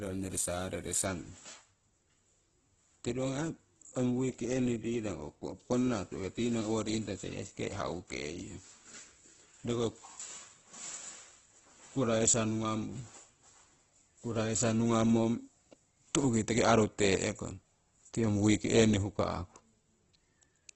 herong ongyori sarere sunde. Tirungo aii ong wuikeni rirong ponna tii nong owo ringoto jsk kori haukeiyong roki ho kuraisa nguamong kuraisa ngungamomg tu'ki tiki aruteekong tii owo wuikeni huka'ku